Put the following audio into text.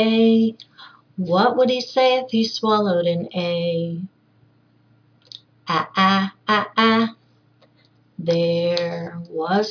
A what would he say if he swallowed an A? Ah, ah, ah, ah. There was